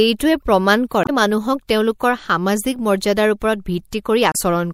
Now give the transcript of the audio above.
এইটোৱে প্ৰমাণ কৰে মানুহক তেওঁলোকৰ সামাজিক মৰ্য্যাদাৰ ওপৰত ভিত্তি কৰি আচৰণ